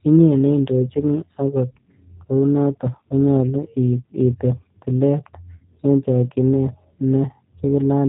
Inye neindochini, akot kounoton konyolu iib itil tilet en chokyinet ne chigilat